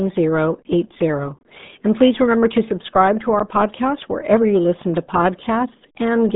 7080. And please remember to subscribe to our podcast wherever you listen to podcasts and